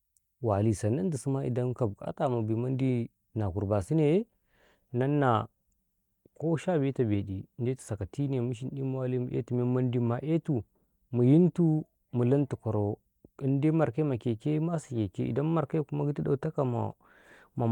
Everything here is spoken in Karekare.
wali sannan dusma in ndala ka bi mandi na kurba sune ye nanna ku nhimbad ka belu ma beɗi nanna sakatine mu shiɗi mu wali mu etu memmandi na etu mu yiontu mu lantu kwaro in dai marka, ma keke ye mu asa keke in markai kuma gida ɗautako ma